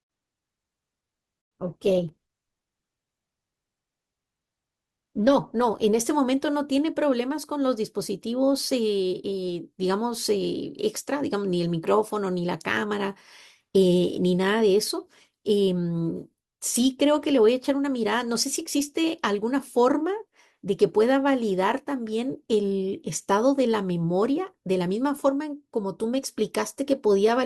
ok. No, no, en este momento no tiene problemas con los dispositivos, eh, eh, digamos, eh, extra, digamos, ni el micrófono, ni la cámara. eh, ni nada de eso. Em, sí creo que le voy a echar una mirada. No sé si existe alguna forma de que pueda validar también el estado de la memoria, de la misma forma en como tú me explicaste que podía